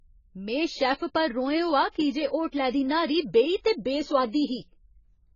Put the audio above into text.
में शैफ्फ पर रोहें होआ की जे होटलै दी न्हारी बेही ते बेसोआदी ही।